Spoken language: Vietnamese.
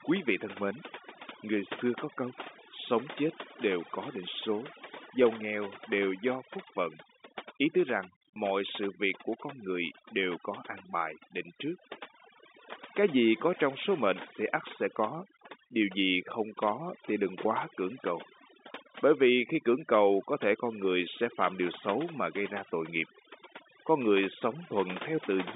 Quý vị thân mến, người xưa có câu, sống chết đều có định số, giàu nghèo đều do phúc phận. Ý tứ rằng mọi sự việc của con người đều có an bài định trước. Cái gì có trong số mệnh thì ắt sẽ có, điều gì không có thì đừng quá cưỡng cầu. Bởi vì khi cưỡng cầu có thể con người sẽ phạm điều xấu mà gây ra tội nghiệp con người sống thuận theo tự nhiên